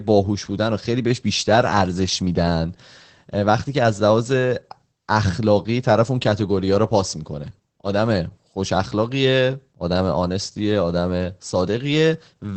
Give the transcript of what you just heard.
باهوش بودن رو خیلی بهش بیشتر ارزش میدن وقتی که از لحاظ اخلاقی طرف اون کتگوری ها رو پاس میکنه آدم خوش اخلاقیه آدم آنستیه آدم صادقیه و